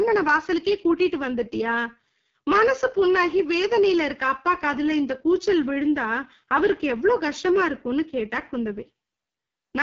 அரண்மனை வாசலுக்கே கூட்டிட்டு வந்துட்டியா மனசு புண்ணாகி வேதனையில இருக்க அப்பா காதுல இந்த கூச்சல் விழுந்தா அவருக்கு எவ்வளோ கஷ்டமா இருக்கும்னு கேட்டா குந்தவை